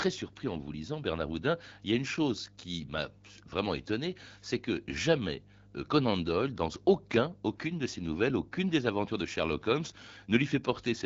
surpris en vous lisant, Bernard Houdin, il y a une chose qui m'a vraiment étonné, c'est que jamais Conan Doyle, dans aucun, aucune de ses nouvelles, aucune des aventures de Sherlock Holmes, ne lui fait porter cette